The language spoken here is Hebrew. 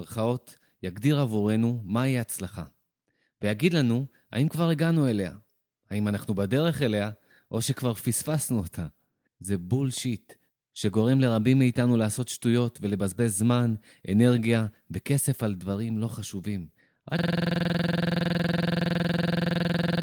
במרכאות, יגדיר עבורנו מהי הצלחה, ויגיד לנו האם כבר הגענו אליה, האם אנחנו בדרך אליה, או שכבר פספסנו אותה. זה בולשיט, שגורם לרבים מאיתנו לעשות שטויות ולבזבז זמן, אנרגיה וכסף על דברים לא חשובים, רק